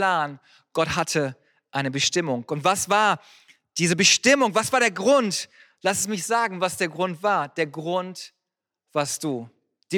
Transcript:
Plan. Gott hatte eine Bestimmung. Und was war diese Bestimmung? Was war der Grund? Lass es mich sagen, was der Grund war. Der Grund warst du. Die